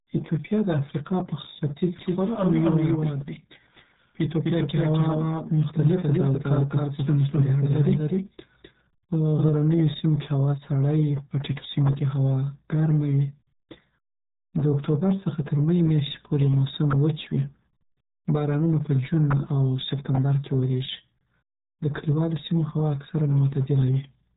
ایتوپیا د افریقا په ختیځ کې خوار لوی هیواد دی په ایتوپیا کې هوا مختلفه ده او دکال په فصلونو پوری اړه لری په غرنیو سیمو کې هوا سړه وي. په ټیټو سیمو کې هوا ګرمه وي. د اکتوبر څخه تر می میاشتی پورې موسم وچ وي. بارانونه په جون او سپتمبر کې وریږي. د کلیوالو سیمو هوا اکثر معتدله وي.